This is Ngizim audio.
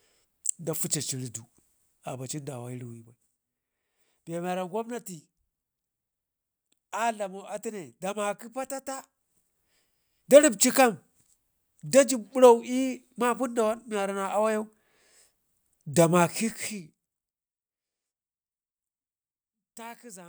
da fucaciridu abacin dawa i'riwe bai be miyara gwamnati, a dlamo atune da makə pata ta da ripci kam da jib bur au i'mapundawad miwara na awayau damakəkshi taki